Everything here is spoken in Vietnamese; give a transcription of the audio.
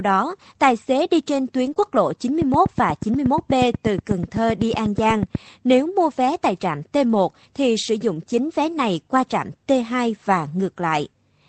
đó, tài xế đi trên tuyến quốc lộ 91 và 91B từ Cần Thơ đi An Giang. Nếu mua vé tại trạm T1 thì sử dụng chính vé này qua trạm T2 và ngược lại.